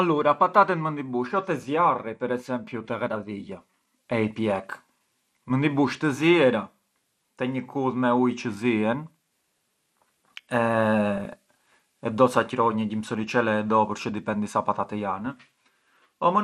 Allura patatet mënd i bush te zjarri sia per esempiu te ghradija, e i pjek, mënd i bush të ziera, te një kudh me ujë çë zien, e do ca qëro, edhe një gjimsë oriçele, dipendi sa patate jan, o më